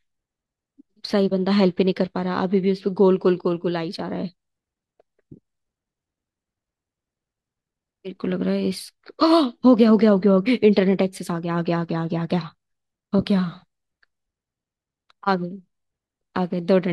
सही बंदा हेल्प ही नहीं कर पा रहा अभी भी उस पर गोल गोल गोल गोल आई जा रहा है मेरे को लग रहा है इस ओह! हो गया हो गया हो गया हो गया इंटरनेट एक्सेस आ गया आ गया आ गया आ गया आ गया हो गया आ गए आ गए दो